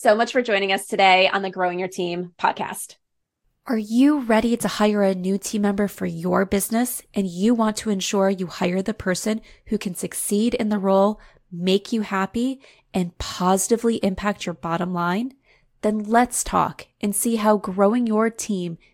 so much for joining us today on the Growing Your Team podcast. Are you ready to hire a new team member for your business and you want to ensure you hire the person who can succeed in the role, make you happy, and positively impact your bottom line? Then let's talk and see how growing your team